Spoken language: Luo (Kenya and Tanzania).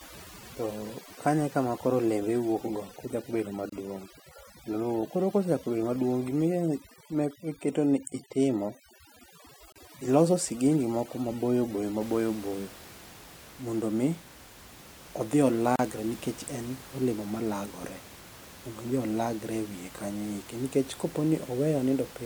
to kanyo e kama koro olembe wuok go kochako bedo maduong' olembe wuok. Koro kosechako bedo maduong' gimi ng'e iketo ni itimo iloso sigingi moko maboyo boyo maboyo boyo mondo mi odhi olagre nikech en olemo ma lagore mondo odhi olagre e wiye kanyo eko. Nikech kopo ni oweye onindo piny